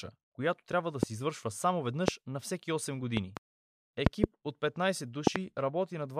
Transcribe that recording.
която трябва да се извършва само веднъж на всеки 8 години. Екип от 15 души работи на